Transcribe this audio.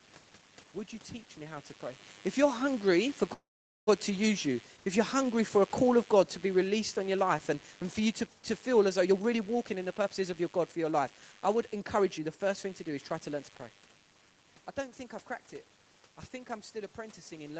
Would you teach me how to pray? If you're hungry for God to use you, if you're hungry for a call of God to be released on your life and, and for you to, to feel as though you're really walking in the purposes of your God for your life, I would encourage you the first thing to do is try to learn to pray. I don't think I've cracked it. I think I'm still apprenticing in learning how